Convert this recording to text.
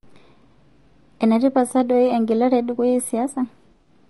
Enetipat saa doi egelare edukuya esiasa?